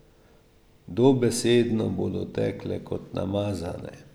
Dobesedno bodo tekle kot namazane.